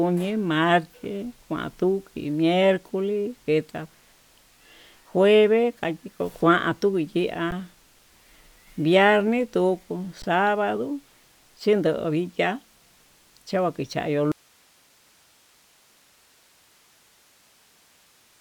luni, martes kuanduki, miercoles, jueves kayiton taun tuu tuu uyi'a viernes, sabado chindo vikiá tavakichayió